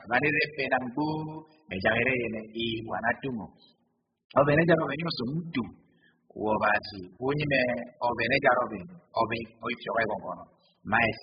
wa nẹ ẹrẹ ẹffẹ nang gboo, ẹgọmọ ẹjak ẹrẹ yẹnẹ wa nọ ato mọ Ọvẹn ẹjara ọvẹn yẹ ọsọm uto, wa Obazi unyi mọ ọvẹn ẹjara ọvẹn ifiọk ọvẹ ẹgọgọnọ ma ẹssẹ